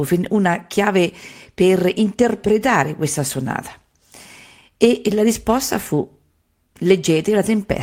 una chiave per interpretare questa sonata. E la risposta fu Leggete la tempesta